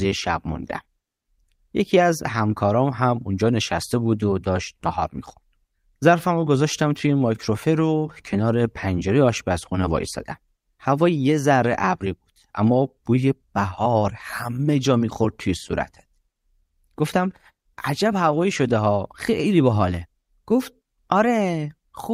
شب موندم یکی از همکارام هم اونجا نشسته بود و داشت نهار میخورد ظرفم رو گذاشتم توی مایکروفر رو کنار پنجره آشپزخونه وایستادم. هوا یه ذره ابری بود اما بوی بهار همه جا میخورد توی صورتت گفتم عجب هوایی شده ها خیلی باحاله گفت آره